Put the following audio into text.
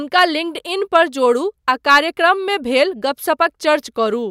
हुनका लिंङ्क्डइनपर जोड़ू, आ कार्यक्रममे भेल गपसपक चर्च करू।